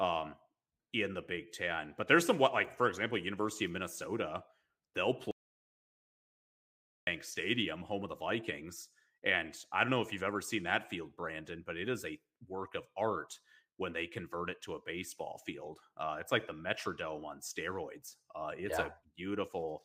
um, in the Big Ten. But there's some what, like for example, University of Minnesota. They'll play Bank Stadium, home of the Vikings. And I don't know if you've ever seen that field, Brandon, but it is a work of art when they convert it to a baseball field. Uh, it's like the Metrodome on steroids. Uh, it's yeah. a beautiful,